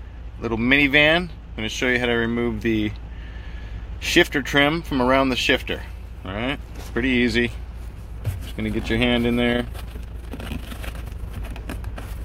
little minivan. I'm going to show you how to remove the shifter trim from around the shifter. Alright, pretty easy. Just going to get your hand in there.